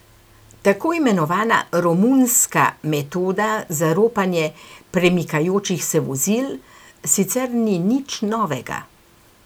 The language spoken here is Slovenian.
Tako imenovana romunska metoda za ropanje premikajočih se vozil sicer ni nič novega.